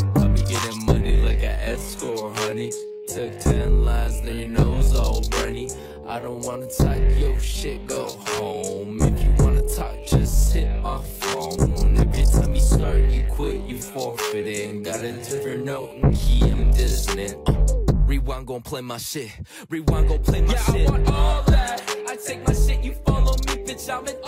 I be getting Took 10 lines, now your nose all runny. I don't wanna talk yo shit, go home. If you wanna talk, just hit my phone. Every time you start, you quit, you forfeit forfeiting. Got a different note and key, I'm dissonant. Uh, rewind, gon' play my shit. Rewind, gon' play my yeah, shit. I want all that. I take my shit, you follow me, bitch. I'm an